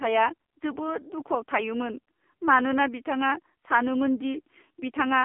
जोबोद दुखुआव थायोमोन, मानोना बिथाङा सानोमोन दि बिथाङा